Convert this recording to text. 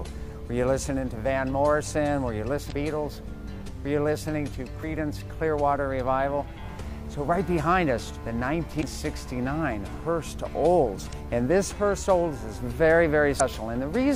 Were you listening to Van Morrison? Were you listening Beatles? Were you listening to Creedence Clearwater Revival? So right behind us, the 1969 Hurst Olds. And this Olds is very, very special. And the reason